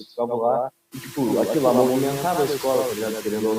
eles ficavam lá. E, tipo, aquilo lá movimentava a escola, tá ligado? Querendo